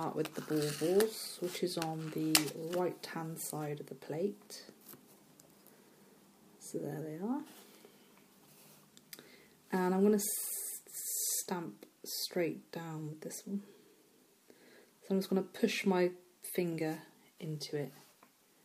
with the baubles, which is on the right hand side of the plate. So there they are. And I'm going to stamp straight down with this one. So I'm just going to push my finger into it.